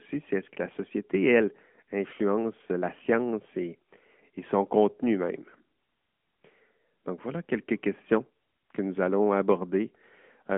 aussi, c'est est-ce que la société, elle, influence la science et son contenu même? Donc voilà quelques questions que nous allons aborder. Euh,